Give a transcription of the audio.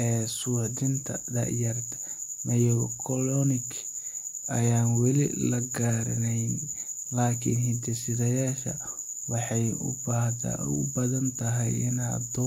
ee suuxdinta da'yarta myoclonic ayaan weli la garanayn, laakiin hidde-sideyaasha waxay u badan tahay inay